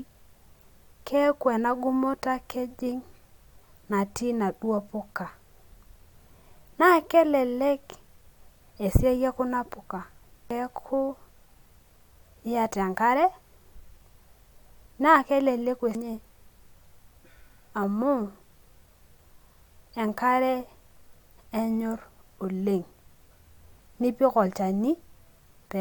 keaku enaduo gumoto ejing natii inaduo puka. Naa kelelek esia ekuna kupa teneaku iyata enkare naa keleeku ene amuu enkare enyorr oleng. Nipik olchani pee